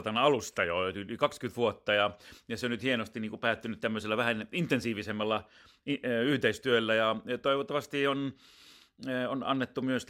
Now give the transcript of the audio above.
alusta jo, yli 20 vuotta, ja, ja se on nyt hienosti niin kuin päättynyt tämmöisellä vähän intensiivisemmalla äh, yhteistyöllä, ja, ja toivottavasti on, äh, on annettu myös